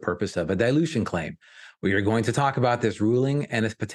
purpose of a dilution claim. We are going to talk about this ruling and its